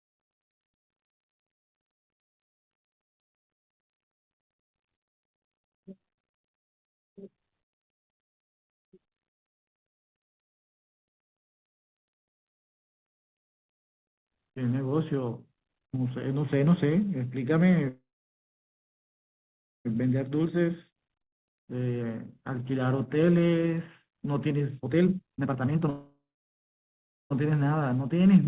¿Qué negocio? No sé, no sé, no sé. Explícame, vender dulces, eh, alquilar hoteles, no tienes hotel, ni apartamento, no tienes nada, no tienes